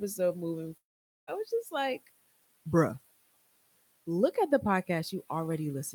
episode moving I was just like, bruh, look at the podcast you already listened